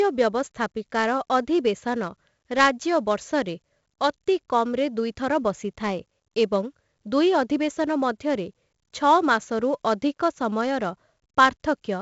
ବ୍ୟବସ୍ଥାପିକାର ଅଧିବେଶନ ରାଜ୍ୟ ବର୍ଷରେ ଅତି କମ୍‌ରେ ଦୁଇଥର ବସିଥାଏ ଏବଂ ଦୁଇ ଅଧିବେଶନ ମଧ୍ୟରେ ଛଅମାସରୁ ଅଧିକ ସମୟର ପାର୍ଥକ୍ୟ